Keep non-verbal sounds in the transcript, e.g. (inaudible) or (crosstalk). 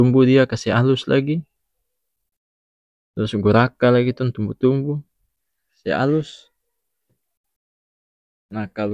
tumbu dia kase alus lagi trus goraka lagi tong tumbu tumbu kase alus (noise) nah kalu